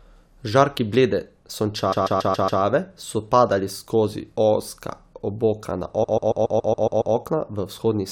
Žarki blede sončave so padali skozi ozka obokana okna v vzhodni